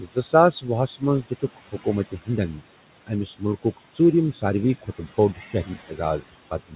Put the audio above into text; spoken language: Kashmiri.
زٕساس ۄہُ ہسَ منٛز دِیُتُک حکوٗمت ہندَن أمِس مُلکُک ژوٗرِم ساروِی کھۄتہٕ بوٚڑ شہری اعزاز پدم شری۔